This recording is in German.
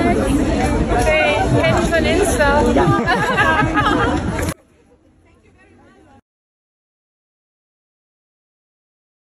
Alex. Hey, kenn ich von Insta.